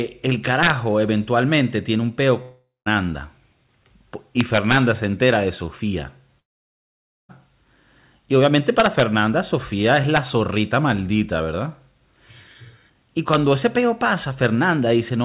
el carajo eventualmente tiene un peo Fernanda. Y Fernanda se entera de Sofía, Y obviamente para Fernanda, Sofía es la zorrita maldita, ¿verdad? Y cuando ese peo pasa, Fernanda dice,